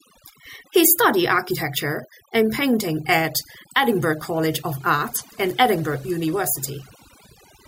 He studied architecture and painting at Edinburgh College of Art and Edinburgh University.